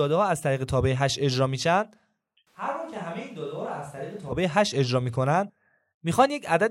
داده ها از طریق تابع هش اجرا میشن هر بار که همه این داده ها رو از طریق تابع هش اجرا میکنن میخوان یک عدد